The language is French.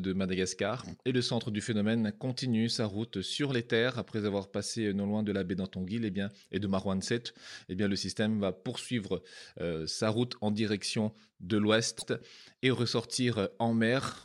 de Madagascar. Et le centre du phénomène continue sa route sur les terres après avoir passé non loin de la baie d'Antonguil et, eh bien, et de Marouane-7. Et eh bien, le système va poursuivre sa route en direction de l'ouest et ressortir en mer